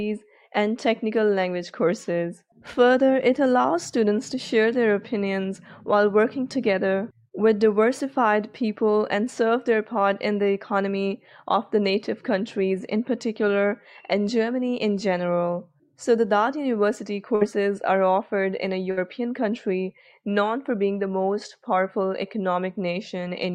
and technical language courses. Further, it allows students to share their opinions while working together with diversified people and serve their part in the economy of the native countries in particular and Germany in general. So the DAAD University courses are offered in a European country known for being the most powerful economic nation in